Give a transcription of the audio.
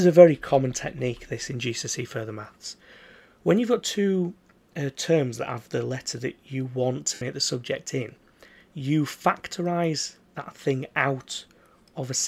is a very common technique, this in GCSE Further Maths. When you've got two uh, terms that have the letter that you want to make the subject in, you factorise that thing out of a